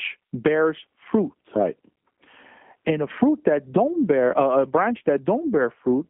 bears fruit. Right. And a fruit that don't bear uh, a branch that don't bear fruit,